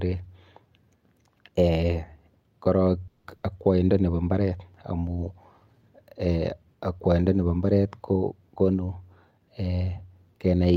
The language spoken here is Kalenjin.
um korok akwoindo nepo mbaret amu um akwoindo nepo mbaret kokonu[um] kenai